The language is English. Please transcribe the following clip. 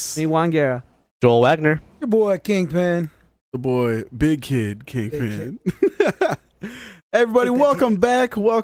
me, Juan Guerra, Joel Wagner, your boy, Kingpin, the boy, Big Kid Kingpin. Big kid. everybody, welcome back. Welcome